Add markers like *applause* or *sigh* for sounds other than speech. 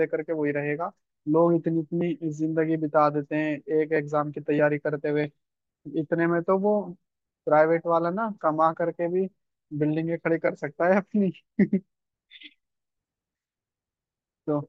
लेकर के वही रहेगा लोग इतनी इतनी जिंदगी बिता देते हैं एक एग्जाम की तैयारी करते हुए इतने में तो वो प्राइवेट वाला ना कमा करके भी बिल्डिंगें खड़ी कर सकता है अपनी *laughs* तो